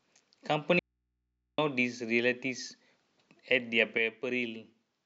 companies ignore these realities at their peril